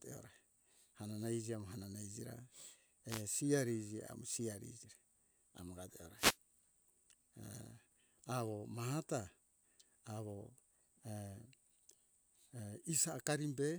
ora hananai iji amo hananai iji ra err siari iji amo siari iji re amora tehora err awo maha ta awo err err isa akarim be